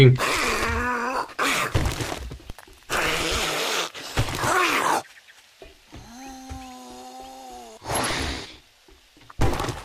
panicking.